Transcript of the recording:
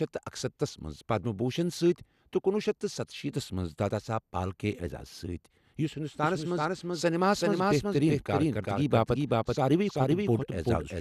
شتھ اکستتھس منٛز پَدم بھوٗشن سۭتۍ تہٕ کنوہہ شتھ ستشیٖتس منٛز دادا صاحب پھالکے اعزاز سۭتۍ، یُس ہندوستانس منٛز سیٚنِماہس منز بہتٔریٖن کارکَردگی باپتھ سارۍوٕے کھۄتہ بوٚڑ اعزاز